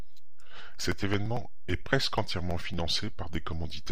Cet évènement est presque entièrement financé par des commanditaires.